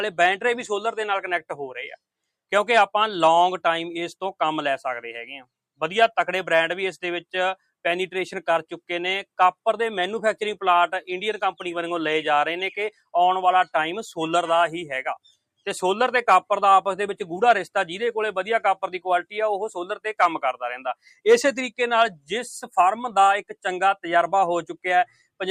ਵਾਲੇ ਬੈਟਰੀ ਵੀ ਸੋਲਰ ਦੇ ਨਾਲ ਕਨੈਕਟ ਹੋ ਰਹੇ ਆ ਕਿਉਂਕਿ ਆਪਾਂ ਲੌਂਗ ਟਾਈਮ ਇਸ ਤੋਂ ਕੰਮ ਲੈ ਸਕਦੇ ਹੈਗੇ ਆ ਵਧੀਆ ਤਕੜੇ ਬ੍ਰਾਂਡ ਵੀ ਇਸ ਦੇ ਵਿੱਚ ਪੈਨੀਟ੍ਰੇਸ਼ਨ ਕਰ ਚੁੱਕੇ ਨੇ ਕਾਪਰ ਦੇ ਮੈਨੂਫੈਕਚਰਿੰਗ ਪਲਾਟ ਇੰਡੀਅਨ ਕੰਪਨੀ ਵੱਲੋਂ ਲਏ ਜਾ ਰਹੇ ਨੇ ਕਿ ਆਉਣ ਵਾਲਾ ਟਾਈਮ ਸੋਲਰ ਦਾ ਹੀ ਹੈਗਾ ਤੇ ਸੋਲਰ ਤੇ ਕਾਪਰ ਦਾ ਆਪਸ ਦੇ ਵਿੱਚ ਗੂੜਾ ਰਿਸ਼ਤਾ ਜਿਹਦੇ ਕੋਲੇ ਵਧੀਆ ਕਾਪਰ ਦੀ ਕੁਆਲਿਟੀ ਆ ਉਹ ਸੋਲਰ ਤੇ ਕੰਮ ਕਰਦਾ ਰਹਿੰਦਾ ਇਸੇ ਤਰੀਕੇ ਨਾਲ ਜਿਸ ਫਾਰਮ ਦਾ ਇੱਕ ਚੰਗਾ ਤਜਰਬਾ ਹੋ ਚੁੱਕਿਆ